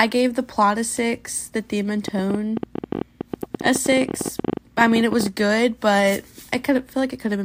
I gave the plot a six, the theme and tone a six. I mean, it was good, but I could feel like it could have